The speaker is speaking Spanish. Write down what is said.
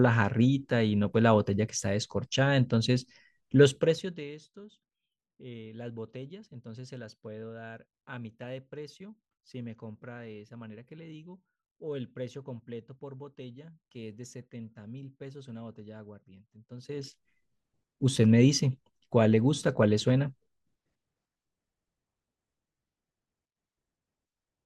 la jarrita y no pues la botella que está descorchada. Entonces, los precios de estos, eh, las botellas, entonces se las puedo dar a mitad de precio si me compra de esa manera que le digo, o el precio completo por botella, que es de setenta mil pesos una botella de aguardiente. Entonces, usted me dice cuál le gusta, cuál le suena.